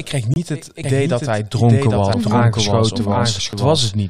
ik, ik kreeg niet het idee dat hij dronken was of mhm. aangeschoten was. Dat was het niet